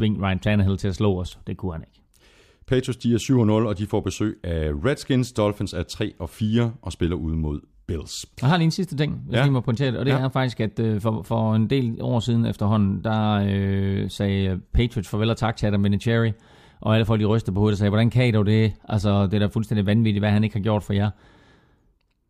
tvinge Ryan Tannehill til at slå os. Det kunne han ikke. Patriots, de er 7-0, og de får besøg af Redskins. Dolphins er 3 og 4 og spiller ud mod Bills. Jeg har lige en sidste ting, hvis ja. lige må pointere det, og det ja. er faktisk, at øh, for, for en del år siden efterhånden, der øh, sagde Patriots farvel og tak til Adam Vinatieri, og alle folk de rystede på hovedet og sagde, hvordan kan I dog det? Altså, det er da fuldstændig vanvittigt, hvad han ikke har gjort for jer.